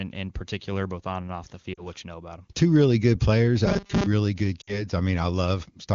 in, in particular, both on and off the field? What you know about them? Two really good players, uh, two really good I mean, I love, start